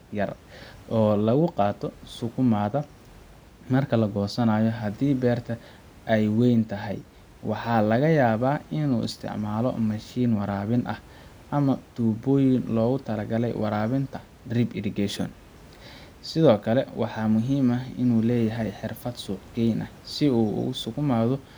oo lagu qaado sukumada marka la goosanayo. Haddii beerta ay weyn tahay, waxaa laga yaabaa inuu isticmaalo mashiin waraabin ah, ama tuubooyin loogu talagalay waraabinta drip irrigation. Sidoo kale, waxaa muhiim ah inuu leeyahay xirfad suuq-geyn si uu sukumada